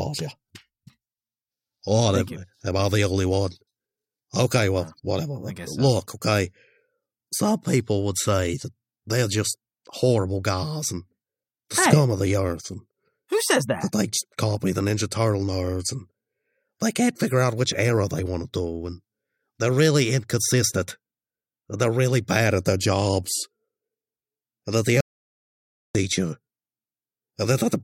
applause. Yeah. Oh, am, am I the only one? Okay, well, uh, whatever. guess Look, okay. Some people would say that they're just horrible guys and the hey. scum of the earth and who says that? They just me the Ninja Turtle nerds, and they can't figure out which era they want to do, and they're really inconsistent. They're really bad at their jobs. And that the teacher. And that, the